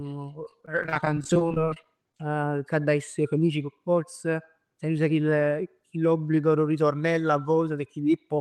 'na canzon che adda esser, p' forz chill obbligo d' 'o ritornello a vote. Pecchè l'hip